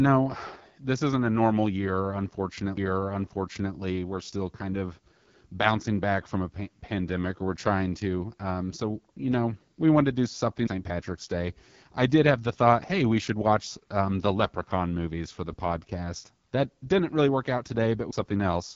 know, this isn't a normal year. Unfortunately, we're still kind of bouncing back from a pa- pandemic, or we're trying to. Um, so, you know, we wanted to do something St. Patrick's Day. I did have the thought, hey, we should watch um, the Leprechaun movies for the podcast. That didn't really work out today, but we something else,